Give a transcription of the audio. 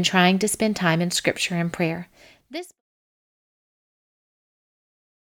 trying to spend time in Scripture and prayer. This book will help you grow in your relationship with God and